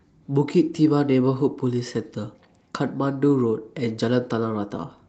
Bukit Timah Neighbourhood Police Centre Katmandu Road and Jalan Tanah Rata